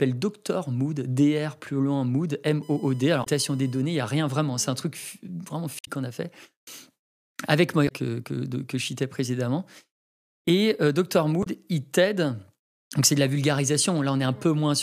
Doctor Mood, DR plus loin Mood, M-O-O-D. Alors, d'exploitation des données, il n'y a rien vraiment. C'est un truc vraiment qu'on a fait avec Moira que, je citais précédemment. Et euh, Dr Mood, il t'aide, donc c'est de la vulgarisation, là on est un peu moins sur